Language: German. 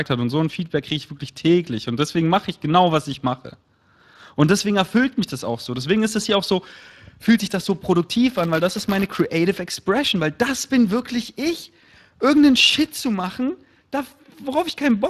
hat, und so ein Feedback kriege ich wirklich täglich und deswegen mache ich genau, was ich mache. Und deswegen erfüllt mich das auch so. Deswegen ist es hier auch so, fühlt sich das so produktiv an, weil das ist meine Creative Expression, weil das bin wirklich ich. Irgendeinen Shit zu machen, da worauf ich keinen Bock